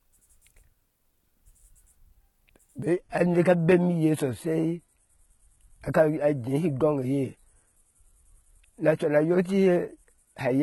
ye aneke a bemi iye sosai aka jehi igɔŋe eye na tana yoti he hɛ